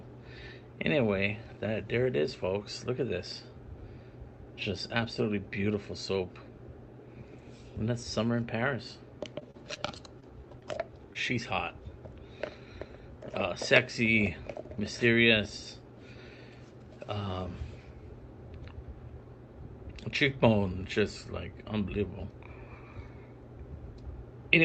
anyway, that there it is, folks. Look at this. Just absolutely beautiful soap. And that's summer in Paris. She's hot. Uh, sexy, mysterious. Um, cheekbone, just like unbelievable